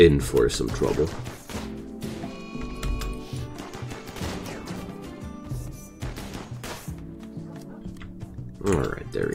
in for some trouble. Alright, there we